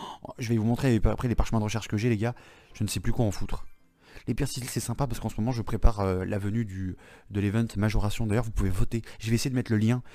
Oh, je vais vous montrer après les parchemins de recherche que j'ai, les gars. Je ne sais plus quoi en foutre. Les pierres c'est sympa parce qu'en ce moment, je prépare euh, la venue du, de l'event majoration. D'ailleurs, vous pouvez voter. Je vais essayer de mettre le lien